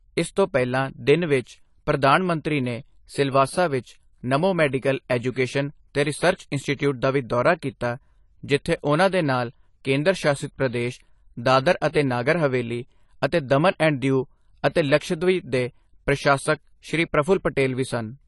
ਇਸ ਤੋਂ ਪਹਿਲਾਂ ਦਿਨ ਵਿੱਚ, ਪ੍ਰਧਾਨ ਮੰਤਰੀ ਨੇ ਸਿਲਾਵਾਸਾ ਵਿੱਚ ਨਮੋ ਮੈਡੀਕਲ ਐਜੂਕੇਸ਼ਨ ਤੇ ਰਿਸਰਚ ਇੰਸਟੀਟਿਊਟ ਦਾ ਵੀ ਦੌਰਾ ਕੀਤਾ, ਜਿੱਥੇ ਉਨ੍ਹਾਂ ਦੇ ਨਾਲ ਕੇਂਦਰ ਸ਼ਾਸਿਤ ਪ੍ਰਦੇਸ਼ ਦਾਦਰ ਅਤੇ ਨਾਗਰ ਹਵੇਲੀ ਅਤੇ ਦਮਨ ਅਤੇ ਦਿਉ ਅਤੇ ਲਕਸ਼ਦ੍ਵੀਪ ਦੇ ਪ੍ਰਸ਼ਾਸਕ ਸ਼੍ਰੀ ਪ੍ਰਫੁੱਲ ਪਟੇਲ ਵੀ ਸਨ।